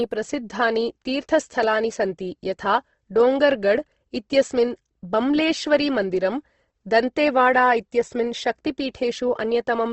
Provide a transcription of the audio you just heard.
प्रसिद्धानि तीर्थस्थलानि सन्ति, यथा डोङ्गरगढ् इत्यस्मिन् बम्लेश्वरीमन्दिरं, दन्तेवाडा इत्यस्मिन् शक्तिपीठेषु अन्यतमं